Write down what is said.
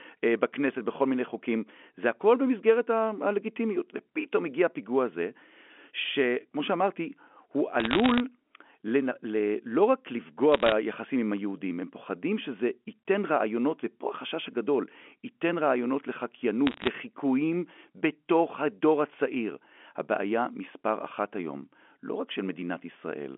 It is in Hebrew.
בכנסת בכל מיני חוקים, זה הכל במסגרת הלגיטימיות. ופתאום הגיע הפיגוע הזה, שכמו שאמרתי, הוא עלול... לנ... ל... לא רק לפגוע ביחסים עם היהודים, הם פוחדים שזה ייתן רעיונות, ופה החשש הגדול, ייתן רעיונות לחקיינות, לחיקויים בתוך הדור הצעיר. הבעיה מספר אחת היום, לא רק של מדינת ישראל,